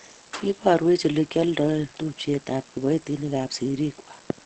kiiborwech okilionde tupchetab kiboitinik ak serikwak